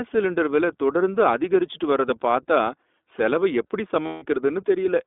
Cylinder விலை தொடர்ந்து அதிகரிச்சிட்டு வர்றத பாத்தா செலவ எப்பிடி சமாளிக்கறதுனு தெரியல.